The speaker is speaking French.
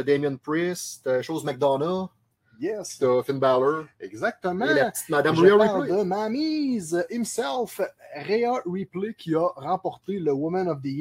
Damien Priest, t'as Chose McDonough. Yes. T'as Finn Balor. Exactement. Et la petite Madame Rhea Ripley. de himself, Rhea Ripley, qui a remporté le Woman of the Year